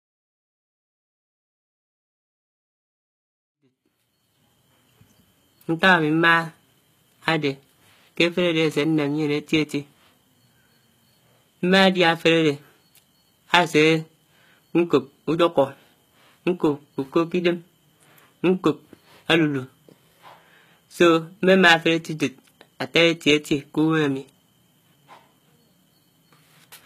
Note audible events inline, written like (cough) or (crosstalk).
áde garri nefèrè átidot (hesitation) ntàk ámi mághá ádè kè áfèrè ádè ásè nnèm mién èti èti mmádiá áfèrè ádè ásè nkòb uyòkó nkòb ukòh kè idèm nkòb álulu so mmèmà áfèrè átidot átá èti-èti k'uwèm ámi.